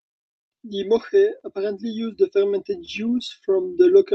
The Moche apparently used the fermented juice from the local